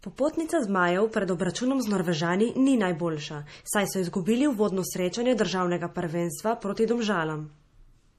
Popotnica zmajev pred obračunom z Norvežani ni najboljša, saj so izgubili uvodno srečanje državnega prvenstva proti Domžalam.